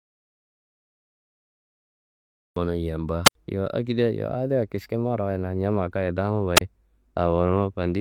gonun yamba? Yowo akedia yowo adiwa kiske marawayid ñamma kayi daangu mayi. Awoni fandiwa